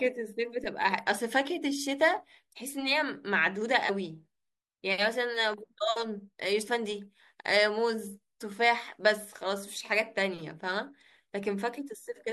فاكهه الصيف بتبقى اصل فاكهه الشتاء تحس ان هي معدوده قوي يعني مثلا برتقال آه، يوسف افندي آه، موز تفاح بس خلاص مفيش حاجات تانية فاهمة لكن فاكهة الصيف كده